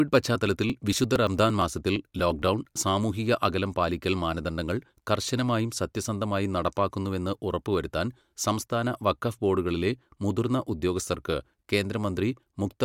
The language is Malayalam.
പശ്ചാത്തലത്തിൽ വിശുദ്ധ റമ്ദാൻ മാസത്തിൽ ലോക്ഡൗൺ, സാമൂഹിക അകലം പാലിക്കൽ മാനദണ്ഡങ്ങൾ കർശനമായും സത്യസന്ധമായും നടപ്പാക്കുന്നുവെന്ന് ഉറപ്പുവരുത്താൻ സംസ്ഥാന വഖഫ് ബോഡുകളിലെ മുതിർന്ന ഉദ്യോഗസ്ഥർക്ക് കേന്ദ്രമന്ത്രി മുഖ്താർ